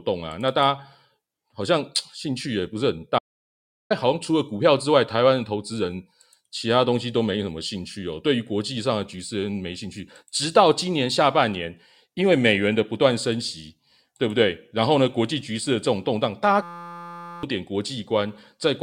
动啊。那大家好像兴趣也不是很大好像除了股票之外，台湾的投资人其他东西都没什么兴趣哦。对于国际上的局势没兴趣，直到今年下半年，因为美元的不断升息，对不对？然后呢，国际局势的这种动荡，大家点国际观，在